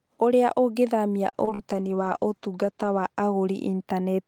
Ũrĩa ũngĩthamia ũrutani wa ũtungata wa agũri intaneti-inĩ: